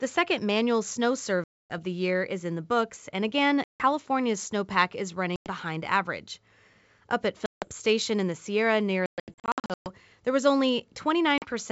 The second manual snow survey of the year is in the books, and again, California's snowpack is running behind average. Up at Phillips Station in the Sierra near Lake Tahoe, there was only 29%